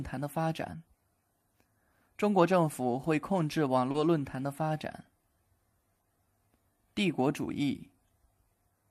坛的发展。中国政府会控制网络论坛的发展。帝国主义，